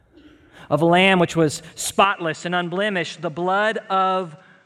of a lamb which was spotless and unblemished, the blood of